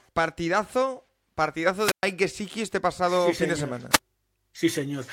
Partidazo, partidazo Mike Gesicki este pasado fin de semana. Sí, señor.